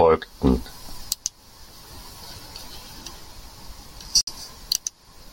folgten.